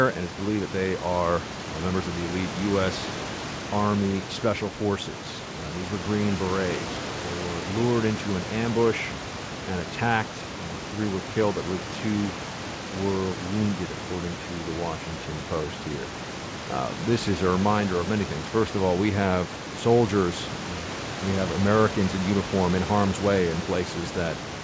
and it's believed that they are uh, members of the elite U.S. Army Special Forces. Uh, these were Green Berets. They were lured into an ambush and attacked. Uh, three were killed. I believe two were wounded, according to the Washington Post here uh, this is a reminder of many things. First of all, we have soldiers, uh, we have Americans in uniform in harm's way in places that